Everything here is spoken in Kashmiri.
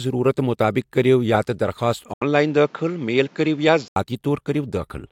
ضٔروٗرتہٕ مُطٲبِق کٔرِو یا تہِ درخاست آن لایِن دٲخل ، میل کٔرِو، یا ذٲتی طور كریو دٲخل ۔